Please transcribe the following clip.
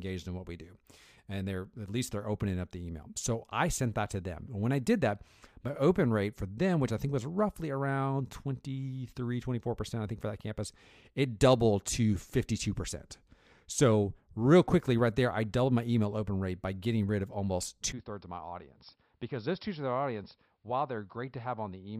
engaged in what we do, and they're at least they're opening up the email." So I sent that to them. And when I did that, my open rate for them, which I think was roughly around 23, 24 percent, I think for that campus, it doubled to fifty two percent. So real quickly right there, I doubled my email open rate by getting rid of almost two thirds of my audience because those two thirds of the audience, while they're great to have on the